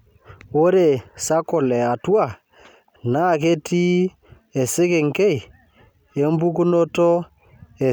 Ore circle eatua, naa ketii esekenkei empukunoto e